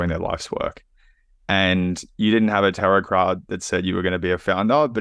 their life's work. And you didn't have a tarot card that said you were going to be a founder, but